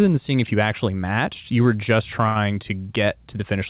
than seeing if you actually matched, you were just trying to get to the finish